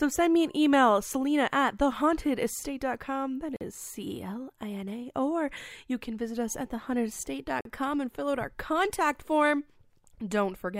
send me an email, Selena at thehauntedestate.com. That is C L I N A. Or you can visit us at thehauntedestate.com and fill out our contact form. Don't forget,